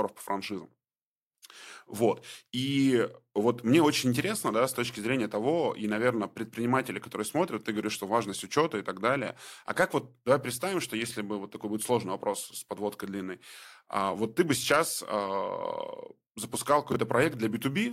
по франшизам. Вот. И вот мне очень интересно, да, с точки зрения того, и, наверное, предприниматели, которые смотрят, ты говоришь, что важность учета и так далее. А как вот, давай представим, что если бы, вот такой будет сложный вопрос с подводкой длинной, а, вот ты бы сейчас а, запускал какой-то проект для B2B,